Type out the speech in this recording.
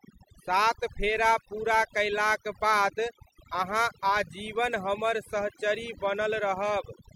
सात फेरा पूरा कयलाक बाद अहाँ आजीवन हमर सहचरी बनल रहब।